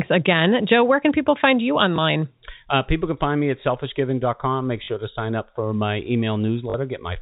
again. Joe, where can people find you online? Uh, people can find me at selfishgiving.com. Make sure to sign up for my email newsletter, get my